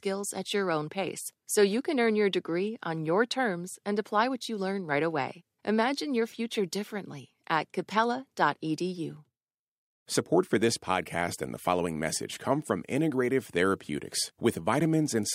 skills at your own pace so you can earn your degree on your terms and apply what you learn right away. Imagine your future differently at capella.edu. Support for this podcast and the following message come from Integrative Therapeutics, with vitamins and